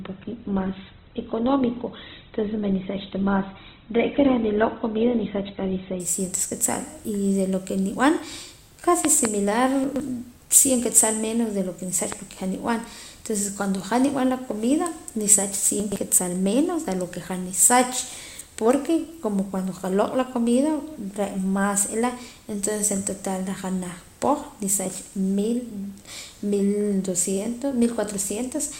juntz'ip más económico entonces man nusaach ta más re' aka reh nuloq' comida nisaach qa ni seiscientos quetzales y de lo que nib'an casi similar cien keetzal menos de lo que han nib'an entonces cuando han nib'an la comida nisaach cien keetzal menos a lo que han nisaach porque como cuando qaloq' la comida re más n'ila entonces en total reh janaj poh nisaach mil doscientos mil cuatrocientos